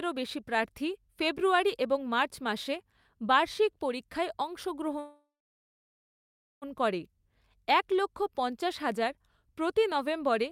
বেশি প্রার্থী ফেব্রুয়ারি এবং মার্চ মাসে বার্ষিক পরীক্ষায় অংশগ্রহণ করে, এক লক্ষ পঞ্চাশ হাজার প্রতি নভেম্বরে